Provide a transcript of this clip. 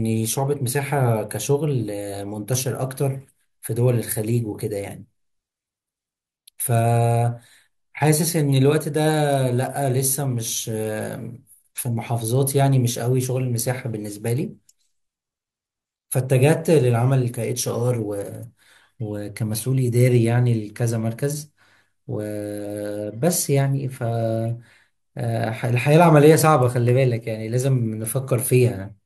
لاني شعبة مساحه كشغل آه، منتشر اكتر في دول الخليج وكده يعني فحاسس ان الوقت ده لا لسه مش آه، في المحافظات يعني مش قوي شغل المساحه بالنسبه لي فاتجهت للعمل ك اتش ار و وكمسؤول اداري يعني لكذا مركز وبس يعني ف آه، الحياة العملية صعبة خلي بالك يعني لازم نفكر فيها